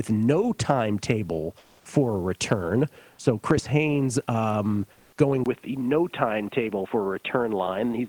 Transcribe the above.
no timetable for a return. So Chris Haynes um, going with the no timetable for a return line. He's the senior